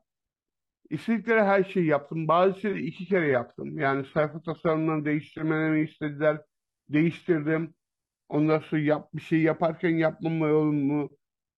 istedikleri her şeyi yaptım. Bazı şeyleri iki kere yaptım. Yani sayfa tasarımlarını değiştirmemi istediler. Değiştirdim. Ondan sonra yap, bir şey yaparken yapmama olur mu?